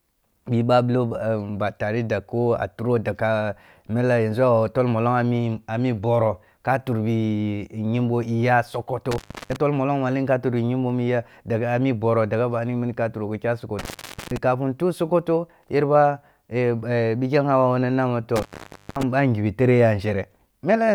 ɓah ɓilo agn ba tare da ko a turo daga mela yanzu a wawu tol molong a mi, ami boro ka tur bi yinbo iya sokoto, tol molong malen ka tur bi yimbo iya, daga a mi boro daga bani mini ka turo khi kyah sokoto, kafin tu’ah sokoto, yerba pikhe ya wawuna na ma toh, ɓanghiba tare ya a nzhere mele